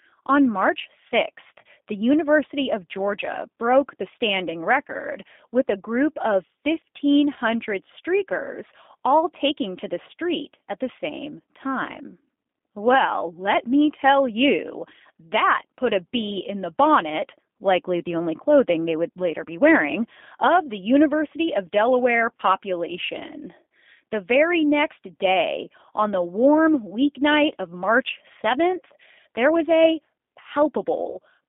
On March 6th, the University of Georgia broke the standing record with a group of 1,500 streakers all taking to the street at the same time. Well, let me tell you, that put a bee in the bonnet likely the only clothing they would later be wearing, of the University of Delaware population. The very next day, on the warm weeknight of March 7th, there was a palpable,